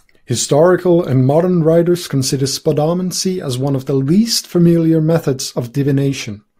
Historical and modern writers consider spodomancy one of the least-familiar methods of divination.